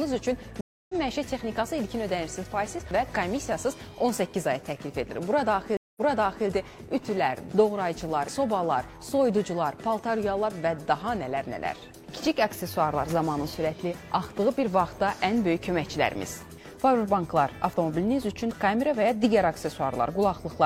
üçün məişət texnikası ilkin ödənişsiz faizsiz və komissiyasız 18 aya təklif edilir. Bura daxildir ütülər, Çəkicilər, doğrayıcılar, sobalar, soyuducular, paltaryuyalar və daha nələr-nələr. Kiçik aksesuarlar zamanı sürətli axdığı bir vaxtda ən böyük köməkçilərimiz. Powerbanklar, avtomobiliniz üçün kamera və ya digər aksesuarlar, qulaqlıqlar,